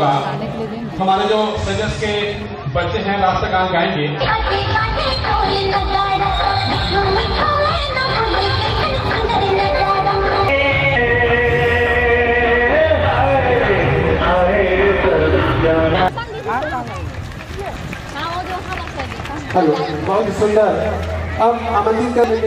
हमारे जो सेजस के बच्चे हैं राष्ट्रगान गाएंगे हेलो बहुत सुंदर अब आमंत्रित करने के